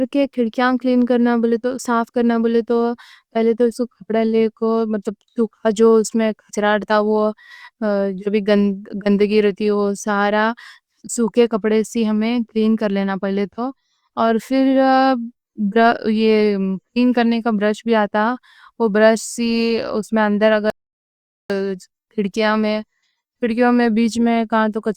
کی کھڑکیاں کلین کرنا بولے تو، صاف کرنا بولے تو پہلے تو سُکھّے۔ پہلے تو کپڑا لینے کو، مطلب اس میں جو چراند تھا، جو بھی گندگی رہتی ہے، وہ سُکھّے کپڑے سی ہمیں کلین کر لینا پہلے تو، اور پھر کلین کرنے کا۔ برش بھی آتا، وہ برش سی اندر اگر کھڑکیاں میں، کھڑکیاں میں بیچ۔ میں کہاں تو